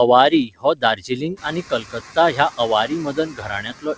अवारी हो दार्जिलिंग आनी कलकत्ता ह्या अवारी मदन घराण्यांतलो एक